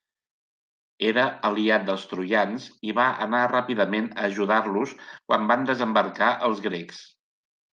Era aliat dels troians, i va anar ràpidament a ajudar-los quan van desembarcar els grecs.